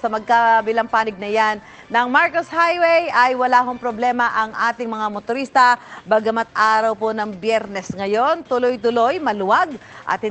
sa magkabilang panig na yan ng Marcos Highway ay wala hong problema ang ating mga motorista. Bagamat araw po ng biyernes ngayon, tuloy-tuloy, maluwag at